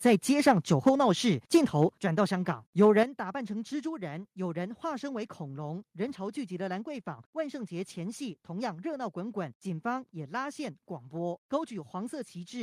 在街上酒后闹。是镜头转到香港，有人打扮成蜘蛛人，有人化身为恐龙，人潮聚集的兰桂坊，万圣节前夕同样热闹滚滚。警方也拉线广播，高举黄色旗帜，